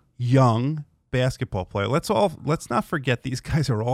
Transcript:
young basketball player. Let's all let's not forget these guys are all